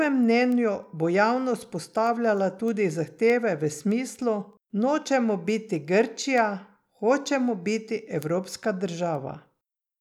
mnenju bo javnost postavljala tudi zahteve v smislu: 'Nočemo biti Grčija, hočemo biti evropska država.